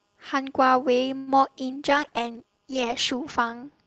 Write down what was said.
Han Guangwei Mok Ying Jang and Ye Shufang